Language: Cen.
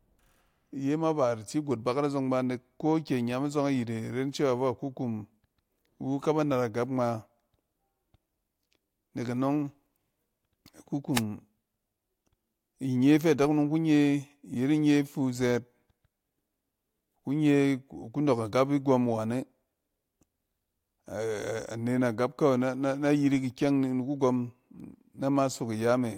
iye ma bada tsi got bakat azɔng ba nek ko kyɛ inyam azɔng ayit e ren cewa fok a kukum iwu kaba nar agap ngma. Nek anɔng, ɛkukum, inye fɛ dakunomku nye iyet inye fu zɛɛt. A kun ye, a ku nɔɔk agap iyɔm wane a-ne na gap kawey nɛ yirik ikyɛng ni kugɔm na ma sok iya me.